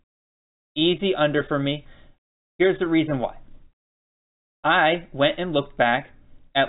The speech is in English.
Easy under for me. Here's the reason why. I went and looked back at